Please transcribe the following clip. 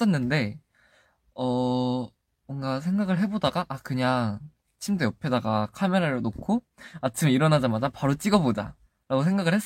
했었는데 어 뭔가 생각을 해보다가 아 그냥 침대 옆에다가 카메라를 놓고 아침에 일어나자마자 바로 찍어보자 라고 생각을